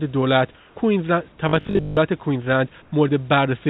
دولت کوینزلند توسط دولت کوینزلند مورد بررسی